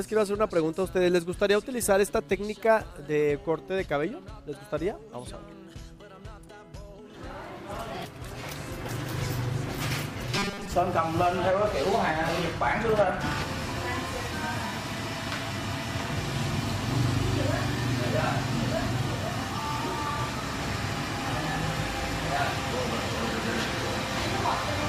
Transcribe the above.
les quiero hacer una pregunta a ustedes. ¿Les gustaría utilizar esta técnica de corte de cabello? ¿Les gustaría? Vamos a ver.